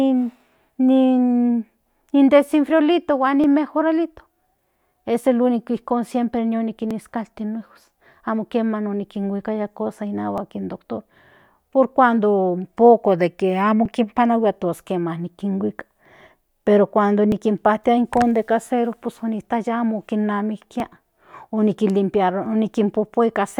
nin desinfriolito huan nin mejoralito es el único ijkon ine nikiskalti no hijos amo kiema anokihuikaya nika in doctor por cuando poco de kua amo kinpanahua os kiema yikinhuika pero cuando pajtiaya ijkon san de casero onimatiaya amo kinamitia onikinpopu nika se